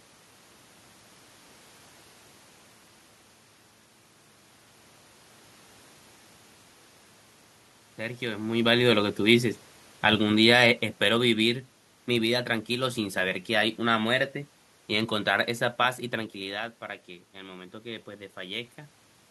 Sergio, es muy válido lo que tú dices. Algún día eh, espero vivir mi vida tranquilo sin saber que hay una muerte y encontrar esa paz y tranquilidad para que en el momento que pues desfallezca,